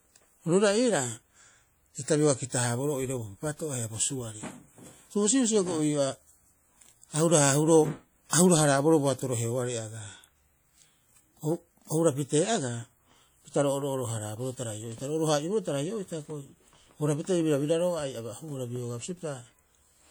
oru roira iira ita bioga kita- haraboroo oirau bo papatoe haia bo suari. Tuusi husi hioko'i ii'oo a hura- haahuroo, a hura- haraaboroo boato roheoarei agaa. O- o hura pitee agaa pita ro orooro- haraaboroo Tarai'o'ee'ita, ro orooro- haa'ioboroo Tarai'o'ee'ita hioko'i o hura pitee ei birabiraro'oo ai abahuara bioga bisio pita,